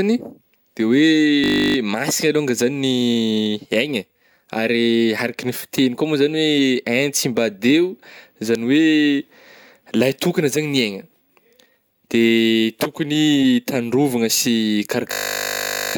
zegny de hoe masina alônga zany ih aigna eh, ary araka ny fiteny kô mo zany hoe un tsy mba deux o, zany hoe lahitokana zany ny aigna de tokogny ih tandrovagna sy